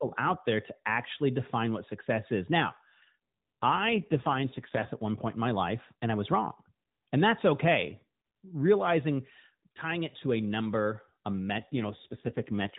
out there to actually define what success is. Now, I defined success at one point in my life and I was wrong. And that's okay. Realizing tying it to a number, a met, you know, specific metric